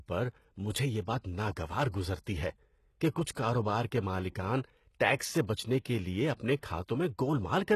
پر، مجھے یہ بات ناگوار گزرتی ہے کہ کچھ کاروبار کے مالکان ٹیکس سے بچنے کے لیے اپنے کھاتوں میں گول مال